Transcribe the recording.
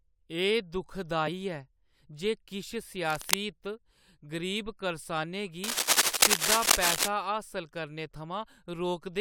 एह् दुखदाई ऐ जे किश सियासी हित गरीब करसानै गी सिद्दा पैसा हासल करने थमां रोकदे